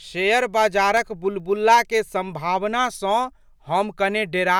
share बजारक बुलबुला के सम्भावनासँ हम कने डराइत